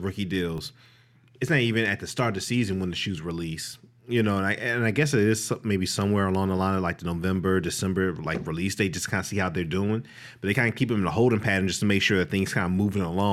rookie deals, it's not even at the start of the season when the shoes release. You know, and I and I guess it is maybe somewhere along the line of like the November, December like release date, just kind of see how they're doing. But they kind of keep them in a holding pattern just to make sure that things kind of moving along.